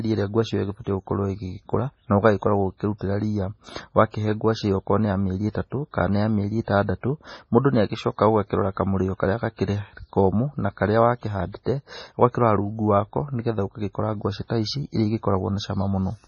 ĩrĩa ngwacĩ ĩyo ĩgĩbatie gũkorwo ĩgĩkũra na ũgagĩkoragwo ũkĩrutĩra ria ũgakĩhe ngwacĩ ĩyo okorwo nĩ ya mĩeri itatũ kana mĩeri nĩ ya mĩeri ĩtandatũ mũndũ nĩ agĩcokaga ũgakarora kamũrĩo karĩa gakĩrĩ komũ na karĩa wakĩhandĩte ũgakĩrora rungu wako nĩgetha ũgagĩkora ngwacĩ ta ici irĩa igĩkoragwo na cama mũno.